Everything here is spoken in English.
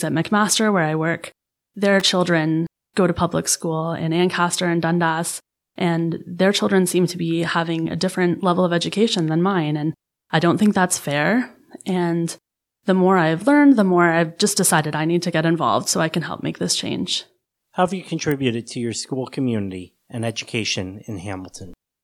at McMaster, where I work, their children go to public school in Ancaster and Dundas, and their children seem to be having a different level of education than mine. And I don't think that's fair. And the more I've learned, the more I've just decided I need to get involved so I can help make this change. How have you contributed to your school community and education in Hamilton?